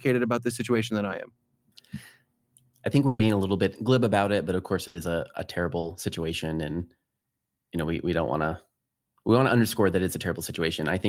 educated about this situation than I am. I think we're being a little bit glib about it, but of course it is a, a terrible situation and you know we, we don't want to we want to underscore that it's a terrible situation. I